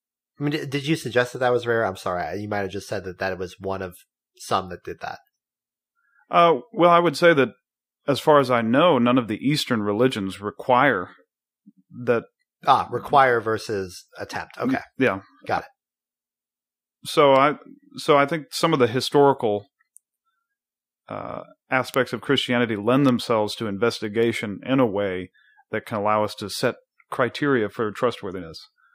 I mean, did you suggest that that was rare? I'm sorry, you might have just said that that was one of some that did that. Uh, well, I would say that, as far as I know, none of the Eastern religions require that. Ah, require versus attempt. Okay. Yeah. Got it. So I, so I think some of the historical uh, aspects of Christianity lend themselves to investigation in a way that can allow us to set criteria for trustworthiness.